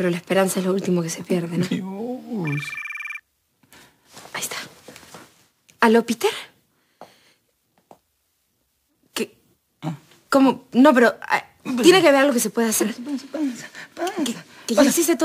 pero la esperanza es lo último que se pierde, ¿no? Dios. ¿Aló, Peter? ¿Qué? ¿Cómo? No, pero... Ah, tiene que haber algo que se pueda hacer. Pues, pues, pues, ¿Qué, ¿Que, ya hiciste todo?